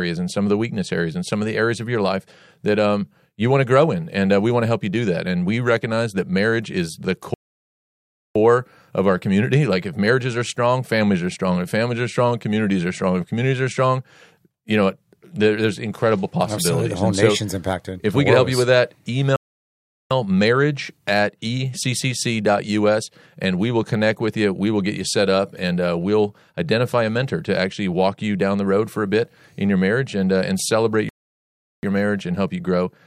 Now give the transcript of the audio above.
areas and some of the weakness areas and some of the areas of your life that um, you want to grow in. And uh, we want to help you do that. And we recognize that marriage is the core of our community. Like if marriages are strong, families are strong. If families are strong, communities are strong. If communities are strong, you know, there, there's incredible possibilities. Absolutely. The whole and nation's so impacted. If we can help you with that, email marriage at eccc.us and we will connect with you. We will get you set up and uh, we'll identify a mentor to actually walk you down the road for a bit in your marriage and, uh, and celebrate your marriage and help you grow.